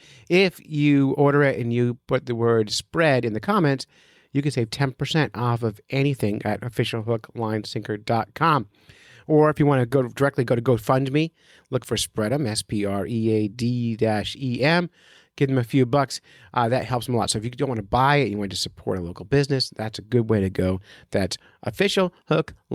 If you order it and you put the word spread in the comments, you can save 10% off of anything at officialhooklinesinker.com. Or if you want to go directly, go to GoFundMe, look for Spreadem, S P R E A D E M. Give them a few bucks. Uh, that helps them a lot. So if you don't want to buy it, you want to support a local business, that's a good way to go. That's